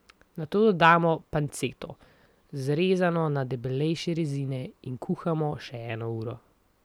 Nato dodamo panceto, zrezano na debelejše rezine, in kuhamo še eno uro.